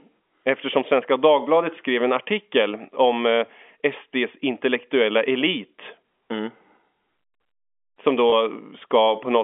Eftersom Svenska Dagbladet skrev en artikel om eh, SDs intellektuella elit. Mm. Som då ska på något